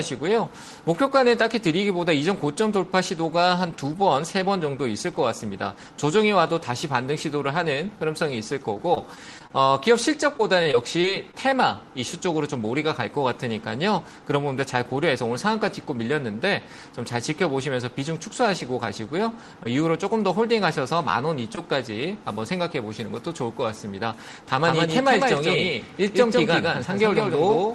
축소하시고요. 목표가는 딱히 드리기보다 이전 고점 돌파 시도가 한 두 번, 세 번 정도 있을 것 같습니다. 조정이 와도 다시 반등 시도를 하는 흐름성이 있을 거고 어, 기업 시 실적보다는 역시 테마 이슈 쪽으로 좀 몰이가 갈 것 같으니까요. 그런 부분들 잘 고려해서 오늘 상한가 짚고 밀렸는데 좀 잘 지켜보시면서 비중 축소하시고 가시고요. 어, 이후로 조금 더 홀딩하셔서 만원 이쪽까지 한번 생각해 보시는 것도 좋을 것 같습니다. 다만 이 테마 일정이 일정 기간 한 3개월 정도 안에서